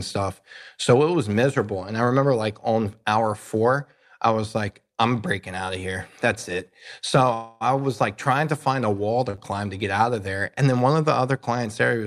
stuff. So it was miserable. And I remember like on hour four, I was like, I'm breaking out of here. That's it. So I was like trying to find a wall to climb to get out of there. And then one of the other clients there was